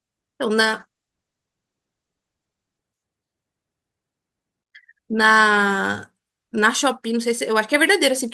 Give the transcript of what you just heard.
Então, na, na, na Shopee, não sei se. Eu acho que é verdadeiro, assim, porque